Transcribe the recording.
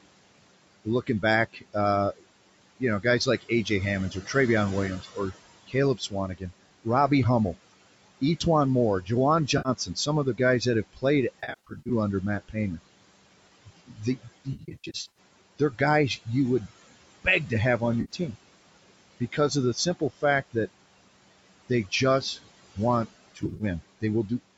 looking back, uh, you know, guys like A.J. Hammons or Trevion Williams or Caleb Swanigan, Robbie Hummel, E'Twaun Moore, JaJuan Johnson, some of the guys that have played at Purdue under Matt Painter. The, you just, they're guys you would beg to have on your team because of the simple fact that they just want to win. They will do